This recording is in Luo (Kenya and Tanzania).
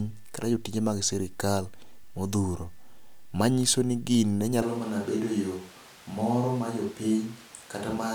kata jotij e mag sirikal modhuro. Manyiso ni gini ne nyalo mana bede yoo moro ma jopiny kata ma